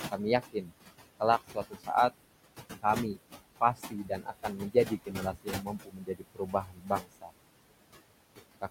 kami yakin, kelak suatu saat kami pasti dan akan menjadi generasi yang mampu menjadi perubahan bangsa.